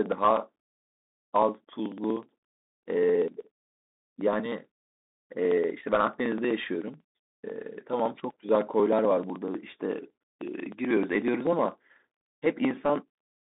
daha az tuzlu. Ee, yani Ee, işte ben Akdeniz'de yaşıyorum. Ee, tamam çok güzel koylar var burada işte e, giriyoruz ediyoruz ama hep insan